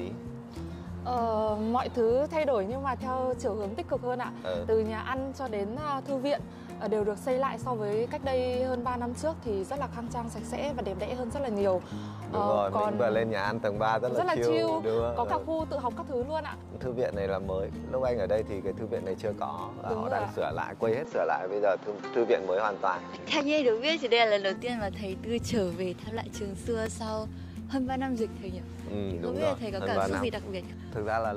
Ờ, mọi thứ thay đổi nhưng mà theo chiều hướng tích cực hơn ạ ừ. từ nhà ăn cho đến ờ, thư viện Ờ, đều được xây lại so với cách đây hơn 3 năm trước thì rất là khang trang sạch sẽ và đẹp đẽ hơn rất là nhiều Đúng ờ, rồi, còn... mình vừa lên nhà ăn tầng 3 rất là rất là chill, chill. có cả ừ. khu tự học các thứ luôn ạ Thư viện này là mới, lúc anh ở đây thì cái thư viện này chưa có và Họ đang sửa lại, quay hết sửa lại, bây giờ thư, thư viện mới hoàn toàn Theo như được biết thì đây là lần đầu tiên mà thầy Tư trở về thăm lại trường xưa sau hơn 3 năm dịch thầy nhỉ? Ừ, đúng không biết rồi. thầy có cảm xúc gì đặc biệt Thực ra là